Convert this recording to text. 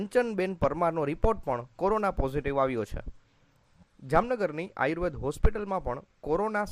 કંચનબેન પરમારનો રિપોર્ટ પણ corona positive આવ્યો છે જામનગરની આયુર્વેદ હોસ્પિટલમાં પણ કોરોના